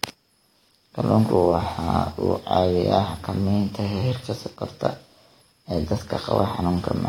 Kalluunku waxa uu caawiyaa xakamaynta heerka sonkorta ee dadka qaba xanuunka